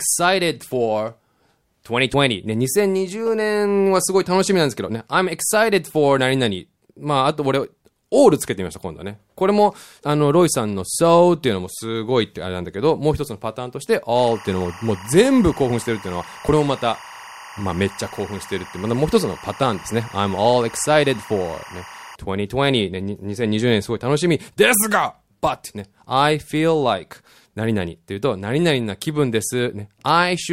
excited for twenty twenty, 2020ね、2020年はすごい楽しみなんですけどね、I'm excited for 何々。まあ、あと俺、オールつけてみました、今度ね。これも、あの、ロイさんの So っていうのもすごいってあれなんだけど、もう一つのパターンとして All っていうのも、もう全部興奮してるっていうのは、これもまた、まあ、めっちゃ興奮してるって、またもう一つのパターンですね。I'm all excited for ね、2020ね、2020年すごい楽しみですが But ね、I feel like 何々っていうと、何々な気分です。ね、I